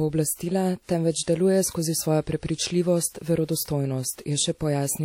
pooblastila, temveč deluje skozi svojo prepričljivost, verodostojnost, je še pojasnil